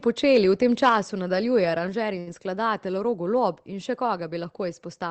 počeli, v tem času nadaljuje aranžer in skladatelj Rok Golob, in še koga bi lahko izpostavil.